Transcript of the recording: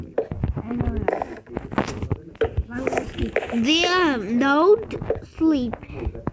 They um, don't sleep.